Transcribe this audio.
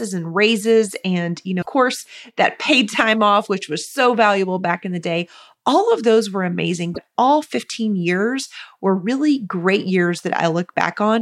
and raises and, you know, course, that paid time off which was so valuable back in the day. All of those were amazing, but all 15 years were really great years that I look back on